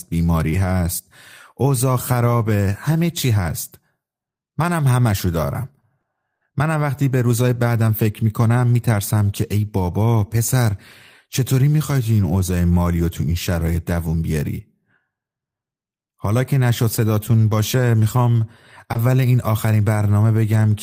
بیماری هست، اوضاع خرابه، همه چی هست. منم همشو دارم. منم وقتی به روزای بعدم فکر میکنم میترسم که ای بابا پسر چطوری میخوای تو این اوضاع مالی و تو این شرایط دووم بیاری؟ حالا که نشد صداتون باشه میخوام اول این آخرین برنامه بگم